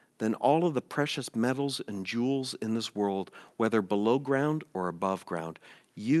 than all of the precious metals and jewels in this world, whether below ground or above ground. You